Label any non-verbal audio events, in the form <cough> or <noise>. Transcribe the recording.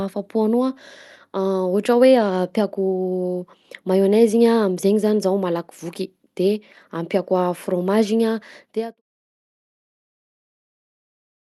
mahafa-po anao a: <hesitation> ohatra hoe <hesitation> ampiako mayonnaise igny a am'zaigny zany zaho malaky voky, de ampiako a- fromage igny a de ataoko karakarazagnà ataoko karakarazagna